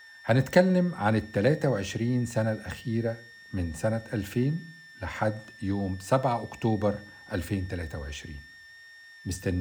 هنتكلم عن ال 23 سنة الأخيرة من سنة 2000 لحد يوم 7 أكتوبر 2023